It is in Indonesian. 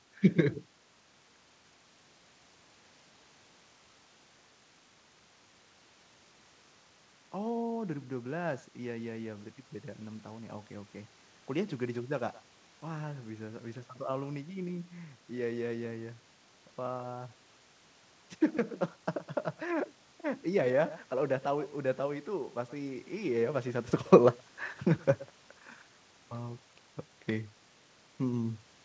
Oh, dua dua ribu dua belas, Iya, iya, iya. Berarti beda 6 tahun ya. Oke, oke. Kuliah juga di Jogja, Kak? Wah, bisa bisa satu alumni gini. Iya, iya, iya, iya. Wah. Iya ya. Kalau udah tahu udah tahu itu pasti iya ya, pasti satu sekolah. Oke. Oke. Hmm.